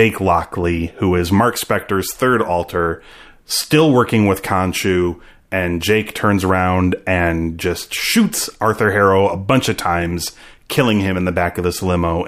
Jake Lockley, who is Mark Spector's third alter, still working with Khonshu, and Jake turns around and just shoots Arthur Harrow a bunch of times, killing him in the back of this limo